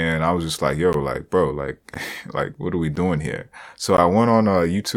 and I was just like, yo, like, bro, like, like, what are we doing here? So I went on uh, YouTube